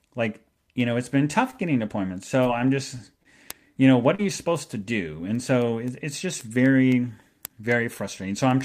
like, you know, it's been tough getting appointments. So I'm just, you know, what are you supposed to do? And so it's just very, very frustrating. So I'm trying